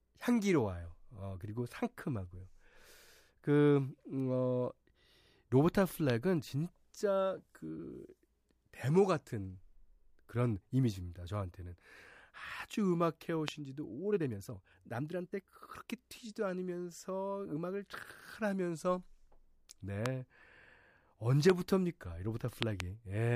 향기로워요. 어, 그리고 상큼하고요. 그 음, 어, 로버타 플랙은 진짜 그 데모 같은 그런 이미지입니다. 저한테는 아주 음악해 오신 지도 오래되면서 남들한테 그렇게 튀지도 않으면서 음악을 잘 하면서 네. 언제부터입니까? 이로부터 플라기. 예.